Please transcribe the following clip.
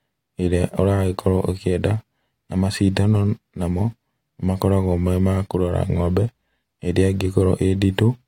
ĩrĩa ũragĩkorwo ũkĩenda, macindano namo nĩmakoragwo me ma kũrora ngombe, ĩrĩa ĩngĩkorwo ĩ nditũ,